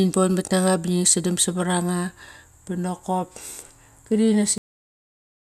ngit bon mat nanga ba ngisadam savar anga banokop kari naksi nokop